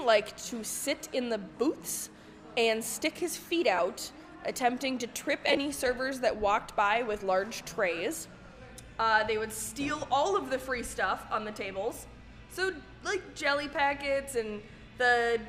liked to sit in the booths and stick his feet out attempting to trip any servers that walked by with large trays. Uh, they would steal all of the free stuff on the tables. So, like jelly packets and the